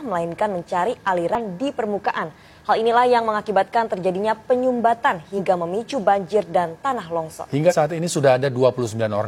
melainkan mencari aliran di permukaan. Hal inilah yang mengakibatkan terjadinya penyumbatan hingga memicu banjir dan tanah longsor. Hingga saat ini sudah ada 29 orang